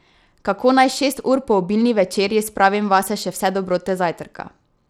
Kako naj šest ur po obilni večerji spravim vase še vse dobrote zajtrka?